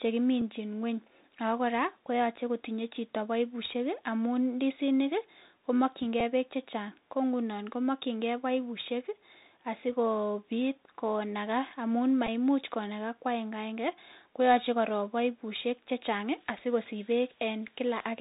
chekiminjin ngweny ako kora koyoche kotinye Chito boibushek amun ndisinik komokin gei bek chechang ko ngunon komokin gei boibushek asigobit konaga amun maimuch konaga ko aengeaenge koyoche korob baibushiek chechang asikosich bek en kila AK